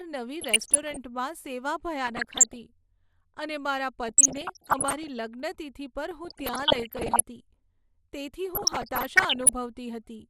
નવી રેસ્ટોરન્ટમાં સેવા ભયાનક હતી અને મારા પતિને અમારી લગ્નતિથિ પર હું ત્યાં લઈ ગઈ હતી, તેથી હું હતાશા અનુભવતી હતી.